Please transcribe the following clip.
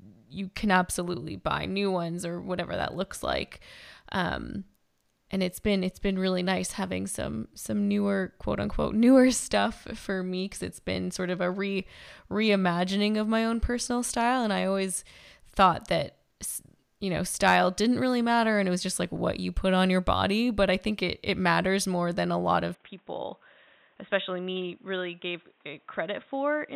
you can absolutely buy new ones or whatever that looks like. Um, and it's been it's been really nice having some some newer quote unquote newer stuff for me because it's been sort of a re reimagining of my own personal style and I always thought that you know, style didn't really matter and it was just like what you put on your body, but I think it it matters more than a lot of people especially me really gave credit for in